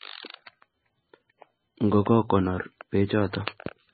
Ngokokonor bechoto